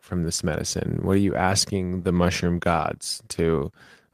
from this medicine what are you asking the mushroom gods to